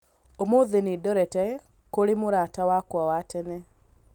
Ũmũthĩ nĩ ndorete kũrĩ mũrata wakwa wa tene.